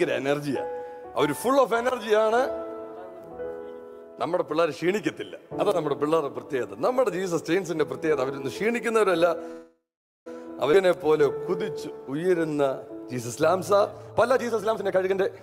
എനർജിയാണ് അവർ full of എനർജിയാണ് നമ്മുടെ പിള്ളേർ ക്ഷീണിക്കത്തില്ല അതാ നമ്മുടെ പിള്ളേരുടെ പ്രത്യേകത നമ്മുടെ ജീസസ് ടീൻസിന്റെ പ്രത്യേകത അവരൊന്നും ക്ഷീണിക്കുന്നവരല്ല അവർ കഴുകനെ പോലെ കുതിച്ച് ഉയരുന്ന ജീസസ് ലാംസ പല ജീസസ് ലാംസിന്റെ കഴുകന്റെ